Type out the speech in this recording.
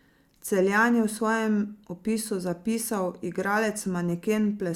Celjan je v svojem opisu zapisal, igralec, maneken,